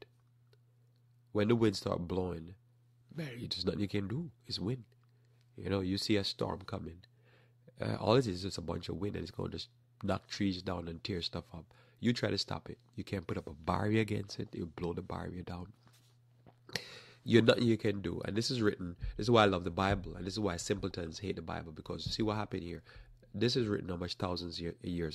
When the wind starts blowing, man, there's nothing you can do. It's wind. You know, you see a storm coming uh, all it is is just a bunch of wind and it's going to just knock trees down and tear stuff up. You try to stop it. You can't put up a barrier against it. It'll blow the barrier down. You're nothing you can do. And this is written. This is why I love the Bible. And this is why simpletons hate the Bible because see what happened here. This is written how much thousands year, years